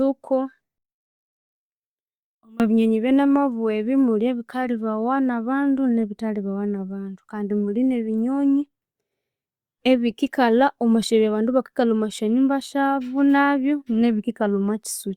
kasuku omwa binyonyi ebyanabugha ebi mulhi ebikalhibawa nebithilhibawa nabandu kandi mulhi ne binyonyi ebikikalha omwa sya abandu bakikalha omwasyanyumba syabu nabyu nebi kikalha omwa kisuki.